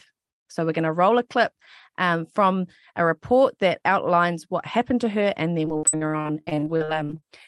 So we're going to roll a clip um, from a report that outlines what happened to her, and then we'll bring her on and we'll um,